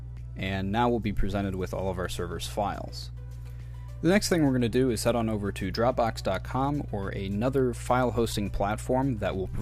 And now we'll be presented with all of our server's files. The next thing we're going to do is head on over to Dropbox.com or another file hosting platform that will